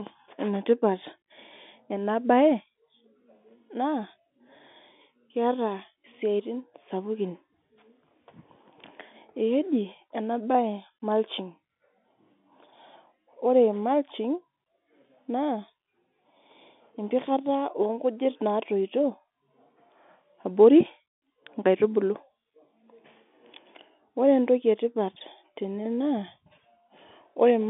enetipat enabae, naa, keeta isiaitin sapukin. Ekeji enabae mulching. Ore mulching naa, empikata onkujit natoito, abori nkaitubulu. Ore entoki etipat tene naa, ore